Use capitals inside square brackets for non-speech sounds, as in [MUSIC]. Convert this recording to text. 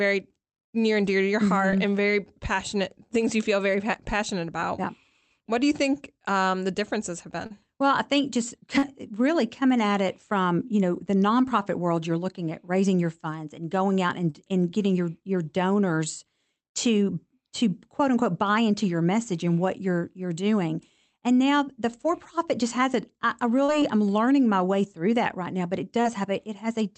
very near and dear to your heart mm-hmm. and very passionate things you feel very pa- passionate about. Yeah. What do you think um, the differences have been? Well, I think just [LAUGHS] really coming at it from you know the nonprofit world, you're looking at raising your funds and going out and, and getting your your donors to to quote unquote buy into your message and what you're you're doing. And now the for profit just has it. I, really I'm learning my way through that right now, but it does have a it has a